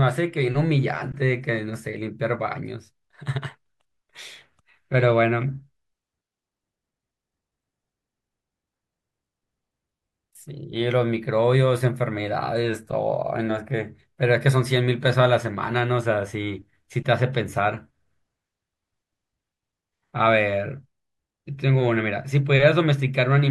me hace que viene humillante, de que no sé, limpiar baños. Pero bueno, sí, los microbios, enfermedades, todo, ay, no es que, pero es que son cien mil pesos a la semana, ¿no? O sea, sí, sí te hace pensar. A ver, yo tengo uno, mira, si pudieras domesticar un animal